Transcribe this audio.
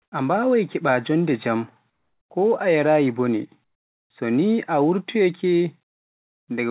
a mbawai keba joonde jamm ko a yaaraayi mbone, so e a wurtaayaake daga